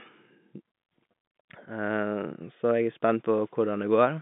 Så jeg er spent på hvordan det går.